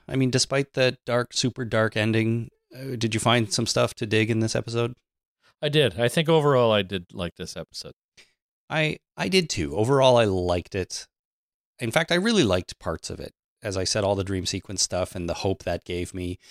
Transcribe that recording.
I mean, despite the dark, super dark ending, uh, did you find some stuff to dig in this episode? I did. I think overall, I did like this episode. I I did too. Overall, I liked it. In fact, I really liked parts of it. As I said, all the dream sequence stuff and the hope that gave me,